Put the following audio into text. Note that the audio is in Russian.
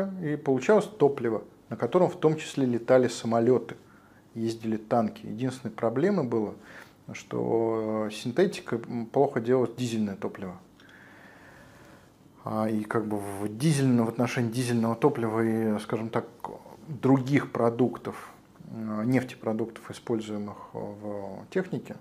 и получалось топливо, на котором в том числе летали самолеты, ездили танки. Единственной проблемой было, что э, синтетика плохо делает дизельное топливо. А, и как бы в, дизельном, в отношении дизельного топлива и, скажем так, других продуктов, э, нефтепродуктов, используемых э, в технике,